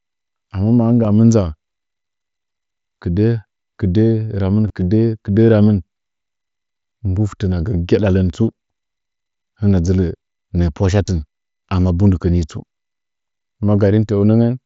Amma ma ningga mɨ nza kɨdɚh kɨ dɚh ramamɨn kɨdɚh kɨdɚh ramɨn mbu fɨte na gɚ gadalen tsu hɨna dzt rɚ nɚɚ pwashatɨn bundɨkɚ ni tsu maga rin tɚɚu nɚgɚn